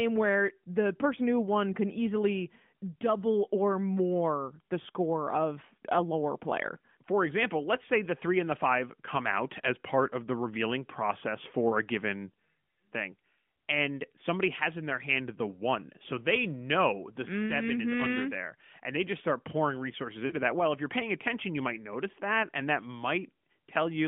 game where the person who won can easily double or more the score of a lower player. For example, let's say the three and the five come out as part of the revealing process for a given thing. And somebody has in their hand the one. So they know the 7 mm-hmm. is under mm-hmm. there. And they just start pouring resources into that. Well, if you're paying attention, you might notice that. And that might tell you,